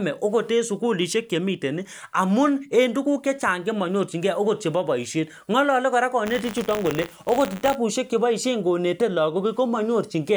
akot en sugulishek chemiteni amun en tuguk chechang chemonyorchinkee akot chepo boishet ng'olole konetichuton kole akot kitabushek cheboishen konete lagok komonyorchinkee